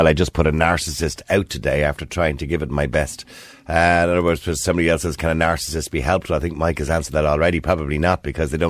I just put a narcissist out today after trying to give it my best. Uh, in other words, somebody else says, can a narcissist be helped? I think Mike has answered that already. Probably not because they don't